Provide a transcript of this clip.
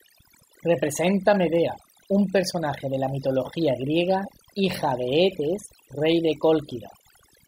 Representa Medea, un personaje de la mitología griega, hija de Eetes, rey de Cólquida.